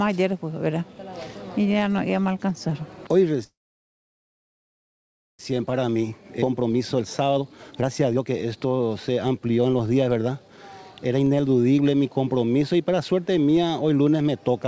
ayer pues, ¿verdad? Y ya no íbamos a alcanzar. Hoy recién para mí, compromiso el sábado, gracias a Dios que esto se amplió en los días, ¿verdad? Era ineludible mi compromiso y para suerte mía, hoy lunes me toca